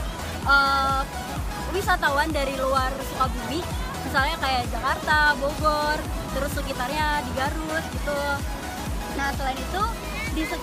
uh, wisatawan dari luar Sukabumi misalnya kayak Jakarta, Bogor, terus sekitarnya di Garut gitu. Nah selain itu di